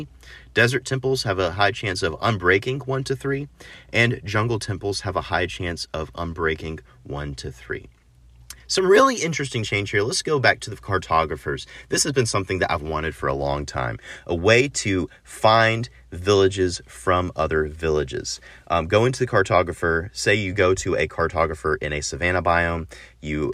Desert temples have a high chance of unbreaking, 1 to 3. And jungle temples have a high chance of unbreaking, 1 to 3. Some really interesting change here. Let's go back to the cartographers. This has been something that I've wanted for a long time a way to find villages from other villages. Um, go into the cartographer. Say you go to a cartographer in a savanna biome. You